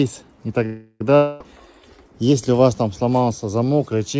и так далее. Если у вас там сломался замок, рычинка